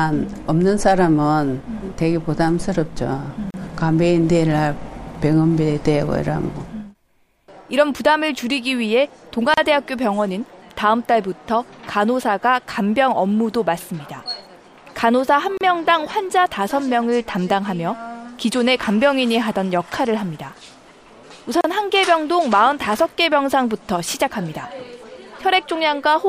없는 사람은 되게 부담스럽죠. 간병인대라 병원비 대고 이러면. 이런 부담을 줄이기 위해 동아대학교 병원은 다음 달부터 간호사가 간병 업무도 맡습니다. 간호사 한명당 환자 다섯 명을 담당하며 기존의 간병인이 하던 역할을 합니다. 우선 한개 병동 45개 병상부터 시작합니다. 혈액 종양과